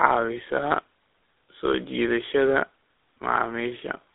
caawisaa soo jiidashada macaamiisha.